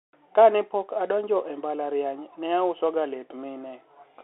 kapok ne adonjo e mbalariany, ne auso ga lep mine